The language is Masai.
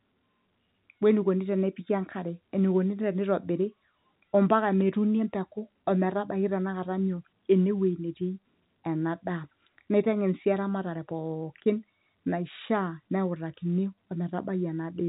wenikoni tenepiki enkare enikoni tenitobiri ombaka metuuni embeku ometabaiki tanakata nyoo enewoji netii ena daa Naitengen sii eramatare pookin naishaa metuuni ometabai ena daa